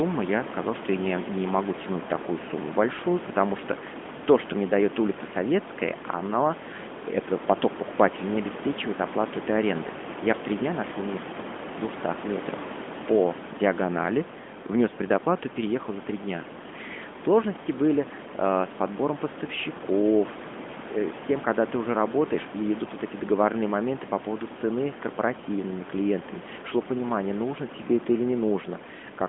сумма, я сказал, что я не, не могу тянуть такую сумму большую, потому что то, что мне дает улица Советская, она, это поток покупателей не обеспечивает оплату этой аренды. Я в три дня нашел место в 200 метрах по диагонали, внес предоплату переехал за три дня. Сложности были э, с подбором поставщиков, э, с тем, когда ты уже работаешь, и идут вот эти договорные моменты по поводу цены с корпоративными клиентами. Шло понимание, нужно тебе это или не нужно. Как